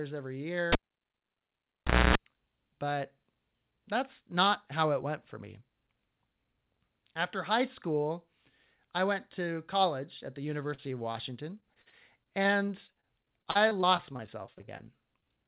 every year. But that's not how it went for me. After high school, I went to college at the University of Washington and I lost myself again.